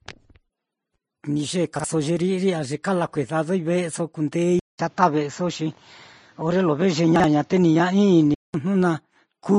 Ni yekaso ye ri'ri á ye kalakuedadoi ve'eso, kundei yata ve'eso, xi orre lo ve ye ñaña te ní ña iniso jnu na